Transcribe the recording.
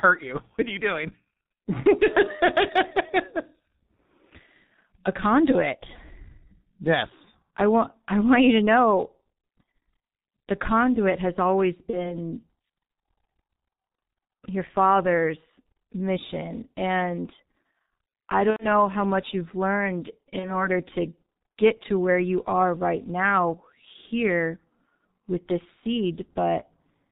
hurt you. What are you doing?" a conduit. Yes. I want I want you to know the conduit has always been your father's mission. And I don't know how much you've learned in order to get to where you are right now here with this seed, but